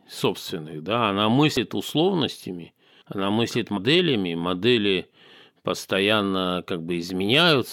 собственных, да, она мыслит условностями, она мыслит моделями, модели постоянно как бы изменяются,